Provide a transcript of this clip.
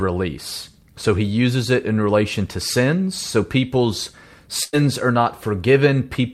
release. So he uses it in relation to sins. So people's sins are not forgiven, people